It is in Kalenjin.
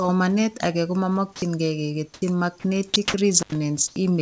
Somanet ake komamokyinkee keketyi magnetic resonance